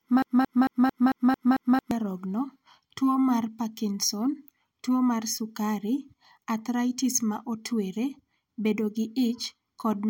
nyarogno, tuo mar Parkinson, tuo mar sukari, athritis ma otwere, bedo gi ich, kod